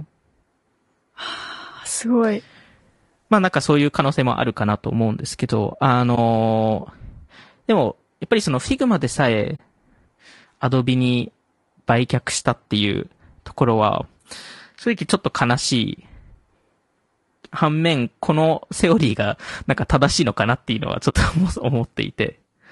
はあすごいまあなんかそういう可能性もあるかなと思うんですけどあのでもやっぱりその Figma でさえ Adobe に売却したっていうところは正直ちょっと悲しい反面このセオリーがなんか正しいのかなっていうのはちょと思っていて